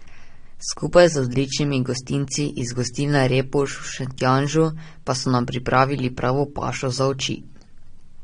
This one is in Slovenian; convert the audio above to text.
Skupaj z odličnimi gostinci iz Gostilne Repovž v Šentjanžu pa so nam pripravili pravo pašo za oči.